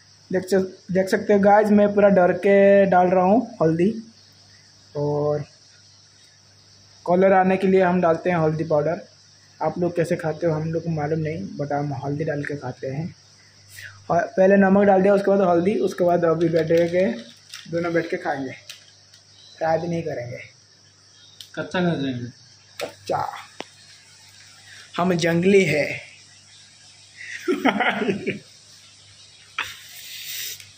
देख देख सकते हो गाइस मैं पूरा डर के डाल रहा हूँ हल्दी और कलर आने के लिए हम डालते हैं हल्दी पाउडर आप लोग कैसे खाते हो हम लोग को मालूम नहीं बट हम हल्दी डाल के खाते हैं पहले नमक डाल दिया उसके बाद हल्दी उसके बाद अभी बैठे के दोनों बैठ के खाएंगे फ्राई भी नहीं करेंगे कच्चा खा जाएंगे कच्चा हम जंगली है